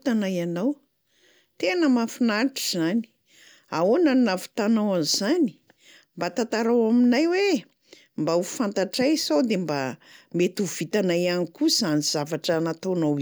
ianao, tena mahafinaritra izany! Ahoana no nahavitanao an’izany? Mba tantarao aminay hoe! Mba ho fantatray sao de mba mety ho vitanay ihany koa zany zavatra nataonao